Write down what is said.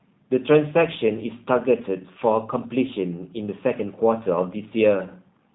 the transaction is targeted for completion in the second quarter of this year